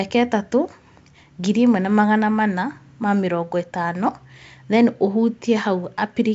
mĩaka ĩtatũ ngiri ĩmwe na magana mana ma mĩrongo ĩtano. Then ũhutie hau